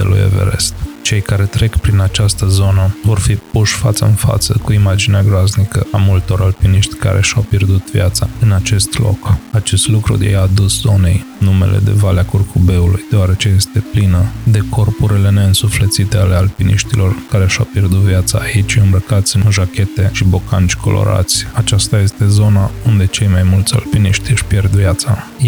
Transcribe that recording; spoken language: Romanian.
Everest. Cei care trec prin această zonă vor fi puși față în față cu imaginea groaznică a multor alpiniști care și-au pierdut viața în acest loc. Acest lucru i-a adus zonei numele de Valea Curcubeului, deoarece este plină de corpurile neînsuflețite ale alpiniștilor care și-au pierdut viața aici îmbrăcați în jachete și bocanci colorați. Aceasta este zona unde cei mai mulți alpiniști își pierd viața,